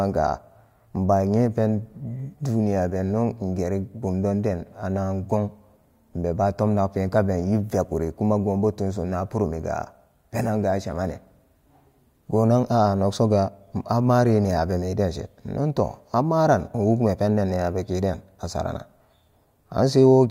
jammanga inbanyepen duniyabe innon ingeri bumdonden anagangong inbeba tom nagpe kaben iyibvekuri kuma gobo tumsun na purumiga penanga ashemane gonan a'a nogsoya in-amare neyabeme denshe innoto amaran inwugme penden nenyabekeden asaranan an sewo